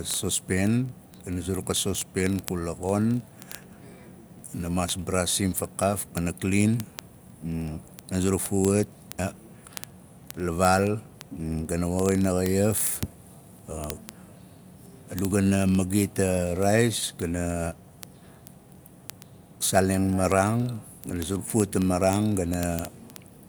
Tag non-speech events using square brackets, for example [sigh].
sospen gana zuruk a sospen kula xon gana maas vbraasim fakaaf kana klin [hesitation] gana zuruk fa wat a vaal [hesitation] gana zuruk fa wat [hesitation] la vaal gana woxin a xaif a du gana magita raais gana saaleng maraang gana zuruk fawaat a maraang gana